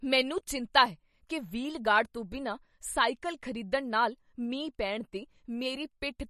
ਮੈਨੂੰ ਚਿੰਤਾ ਹੈ ਕੀ ਵ੍ਹੀਲ ਗਾਰਡ ਤੋਂ ਬਿਨਾਂ ਸਾਈਕਲ ਖ਼ਰੀਦਣ ਨਾਲ ਮੀਂਹ ਪੈਣ 'ਤੇ ਮੇਰੀ ਪਿੱਠ